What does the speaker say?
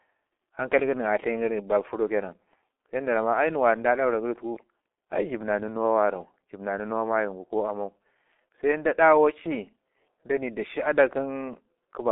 Ankai kə nən a tlayin gəri baci furo ke nan se da ramma ai nən wara nda daura yori tuku ai jib na nunuwa warau, nunuwa mayim gu ko amau. Se nda dawa ci da ni da shi ada kə bai